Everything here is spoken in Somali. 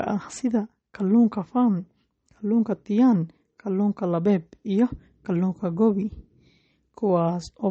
ah sidha kalluunka fawn, kalluunka diyan, kalluunka labeeb, iyo kalluunka gobi. Kuwaaso